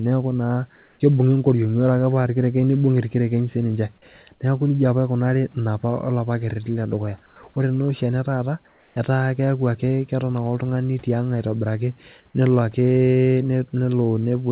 neeku naa kibung'i inkoriong'i.